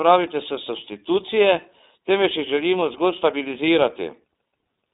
odpraviti s substitucije, temveč jih želimo zgolj stabilizirati.